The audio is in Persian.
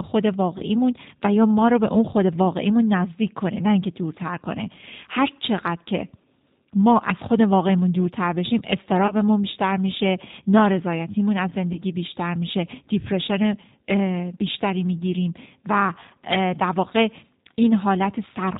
خود واقعیمون و یا ما رو به اون خود واقعیمون نزدیک کنه نه اینکه دورتر کنه هر چقدر که ما از خود واقعیمون دورتر بشیم استرابمون بیشتر میشه نارضایتیمون از زندگی بیشتر میشه دیپرشن بیشتری میگیریم و در واقع این حالت